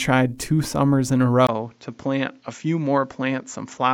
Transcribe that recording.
tried two summers in a row to plant a few more plants, some flowers,